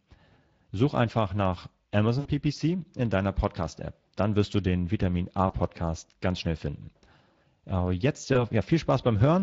Such einfach nach Amazon PPC in deiner Podcast-App. Dann wirst du den Vitamin A Podcast ganz schnell finden. Äh, jetzt viel Spaß beim Hören